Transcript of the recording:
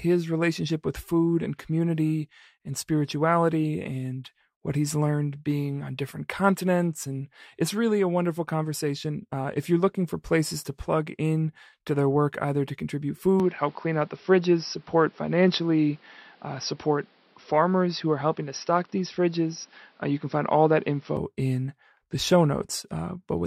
his relationship with food and community and spirituality and what he's learned being on different continents. And it's really a wonderful conversation. Uh, if you're looking for places to plug in to their work, either to contribute food, help clean out the fridges, support financially, uh, support farmers who are helping to stock these fridges, uh, you can find all that info in the show notes. Uh, but with